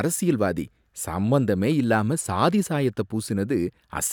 அரசியல்வாதி சம்மந்தமே இல்லாம சாதிசாயத்த பூசினது